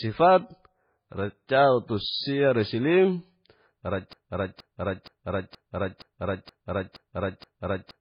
racautusiaresilim.